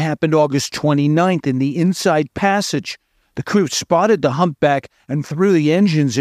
happened August 29th in the Inside Passage. The crew spotted the humpback and threw the engines